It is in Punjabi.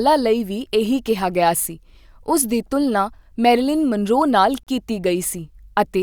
ਲਈ ਵੀ ਇਹੀ ਕਿਹਾ ਗਿਆ ਸੀ, ਉਸ ਦੀ ਤੁਲਨਾ ਮੈਰਿਲਿਨ ਮਨਰੋ ਨਾਲ ਕੀਤੀ ਗਈ ਸੀ, ਅਤੇ